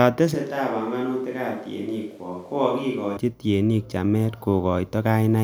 Yatesetai panganutikab tienwogik ,kokikoochi tienik chamet kokoito kainaik